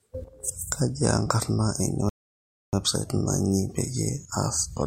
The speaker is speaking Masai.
kejii aa enkarna eina website inyin peyieu aas oda